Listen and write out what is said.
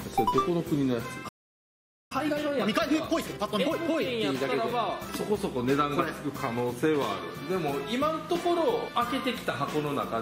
てそれどこの国のやつ海外版や未開封っぽいっすけどパッと見ぽいぽいって言うだけでそこそこ値段がつく可能性はあるでも今のところ開けてきた箱の中